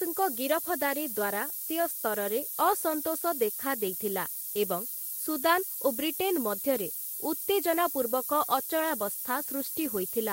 ଗିରଫଦାରୀ ଦ୍ୱାରା ଅନ୍ତର୍ଜାତୀୟ ସ୍ତରରେ ଅସନ୍ତୋଷ ଦେଖାଦେଇଥିଲା ଏବଂ ସୁଦାନ ଓ ବ୍ରିଟେନ୍‌ ମଧ୍ୟରେ ଉତ୍ତେଜନାପୂର୍ବକ ଅଚଳାବସ୍ଥା ସୃଷ୍ଟି ହୋଇଥିଲା ।